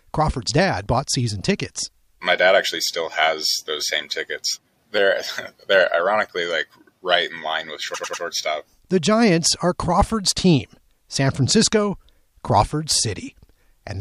Crawford's dad bought season tickets. My dad actually still has those same tickets. They're they're ironically like right in line with shortstop. The Giants are Crawford's team. San Francisco, Crawford City. And